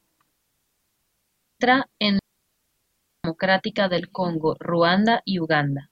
encuentra en Democrática del Congo, Ruanda, y Uganda.